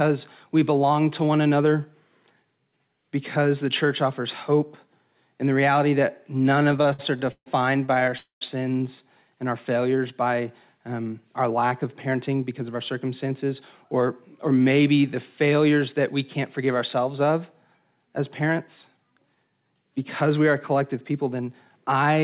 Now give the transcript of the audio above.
we belong to one another, because the church offers hope in the reality that none of us are defined by our sins and our failures, by um, our lack of parenting because of our circumstances, or, or maybe the failures that we can't forgive ourselves of as parents. Because we are a collective people, then I,